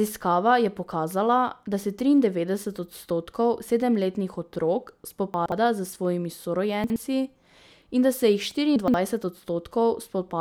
raziskava je pokazala, da se triindevetdeset odstotkov sedemletnih otrok spopada s svojimi sorojenci in da se jih štiriindvajset odstotkov spopada